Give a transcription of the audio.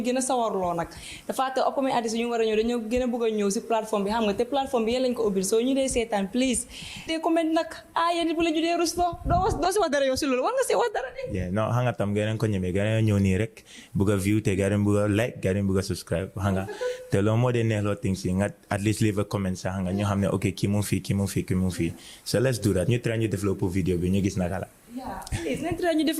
gën a sawarloo nag upcoming artist ñu war a ñëw dañoo gën si plateforme bi xam nga te bi yéen ko ubbil soo ñu dee seetaan please. dee comment ah, bu a ñëw nii a view te gën a a like a a subscribe xam nga te loolu moo dee neex loo things yi nga at least leave a comment sax nga ñu xam ne ok kii mu fii kii mu fii so let's do that ñu try ñu développe vidéo bi ñu gis naka la. waaw ñu développe